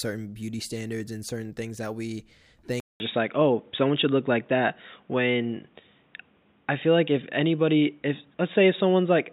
certain beauty standards and certain things that we think are just like, oh, someone should look like that. When I feel like if anybody, if let's say if someone's like,